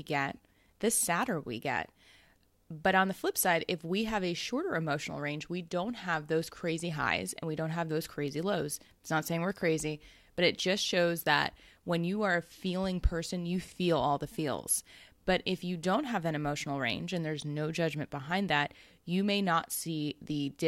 get, the sadder we get. But on the flip side, if we have a shorter emotional range, we don't have those crazy highs and we don't have those crazy lows. It's not saying we're crazy, but it just shows that when you are a feeling person, you feel all the feels. But if you don't have that emotional range and there's no judgment behind that, you may not see the